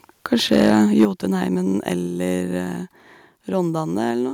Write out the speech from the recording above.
Kanskje Jotunheimen eller Rondane eller noe.